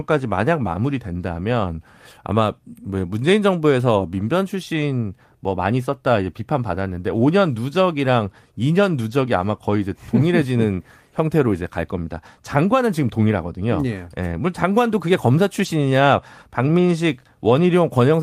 만약 마무리된다면 아마 뭐 문재인 정부에서 민변 출신 뭐 많이 썼다 이제 비판 받았는데 5년 누적이랑 2년 누적이 아마 거의 이제 동일해지는 형태로 이제 갈 겁니다. 장관은 지금 동일하거든요. 예. 예. 물론 장관도 그게 검사 출신이냐, 박민식, 원희룡, 권영세